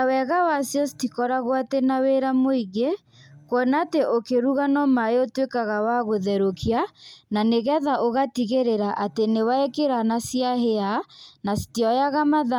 wega wacio citikoragwo atĩ na wĩra mũingĩ, kuona atĩ ũkĩruga no maĩ ũtwĩkaga wa gũtherũkia, na nĩgetha ũgatigĩrĩra atĩ nĩwekĩra na cia hĩa, na citioyaga mathaa